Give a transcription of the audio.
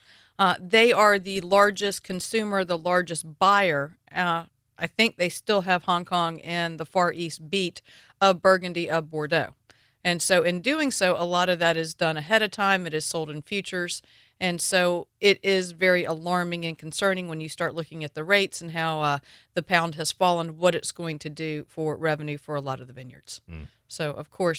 Uh, they are the largest consumer, the largest buyer. Uh, I think they still have Hong Kong and the Far East beat of Burgundy of Bordeaux. And so, in doing so, a lot of that is done ahead of time. It is sold in futures. And so, it is very alarming and concerning when you start looking at the rates and how uh, the pound has fallen, what it's going to do for revenue for a lot of the vineyards. Mm. So, of course,